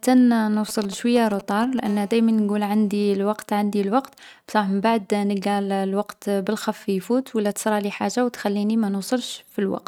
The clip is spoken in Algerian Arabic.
نوصل شويا روطار لأن دايما نقول عندي الوقت عندي الوقت بصح مبعد نلقا الـ الوقت بالخف يفوت و لا تصرالي حاجة و تخليني ما نوصلش في الوقت.